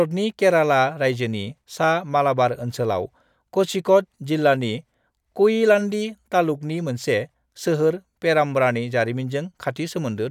भारतनि केराला रायजोनि सा मालाबार ओनसोलाव क'झिक'ड जिल्लानि कयिलान्डी तालुकनि मोनसे सोहोर पेराम्ब्रानि जारिमिनजों खाथि सोमोन्दो